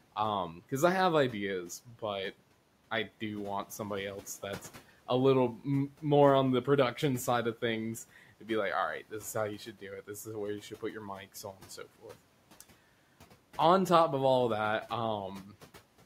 Um, cuz I have ideas, but I do want somebody else that's a little m- more on the production side of things to be like, "All right, this is how you should do it. This is where you should put your mic, so on and so forth." On top of all of that, um